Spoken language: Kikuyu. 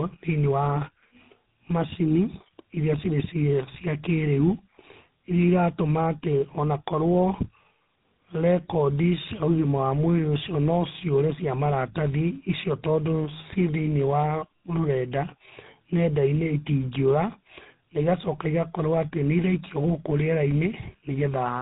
thĩiniĩ wa macini irĩa cire cia kĩrĩũ, irĩa iratũma atĩ onakorwo rekondi cia ũgima wa mwĩrĩ ũcio no ciũre cia maratathi icio tondũ ci thĩiniĩ wa rũrenda, nenda-inĩ itingĩũra na igacoka igakorwo atĩ nĩiraikio gũkũ rĩera-inĩ, nĩgetha